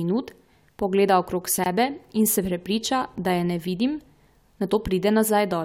minut, pogleda okrog sebe in se prepriča, da je ne vidim, nato pride nazaj